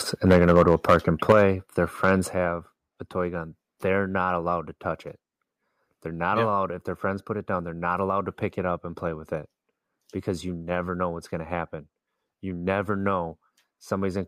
and they're going to go to a park and play, if their friends have a toy gun, they're not allowed to touch it. They're not yeah. allowed, if their friends put it down, they're not allowed to pick it up and play with it because you never know what's going to happen. You never know. Somebody's going